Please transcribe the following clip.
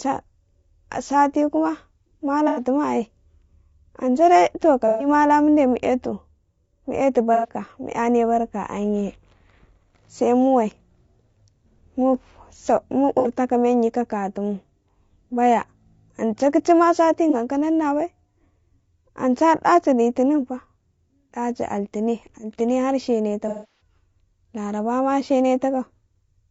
sati kuma mala tumu aye ance de to ka mala mude mu e tu mu e to barka mu '' yane barka yanye se mu wai mu urtaka menyi ka katu mu baya ance kehema sati ganka nan na bai, ance har ɗaci litimin fa ,ɗaci altine, altine har shene larabama shene takau,